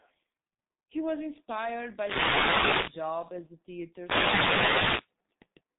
He was inspired by his teenage job as a theater projectionist.